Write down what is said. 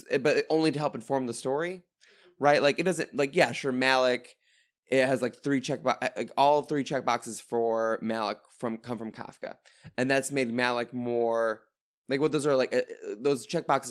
but only to help inform the story, right? Like it doesn't like yeah, sure, Malik it has like three check bo- uh, like all three check boxes for Malik from come from Kafka, and that's made Malik more like what those are like uh, uh, those check boxes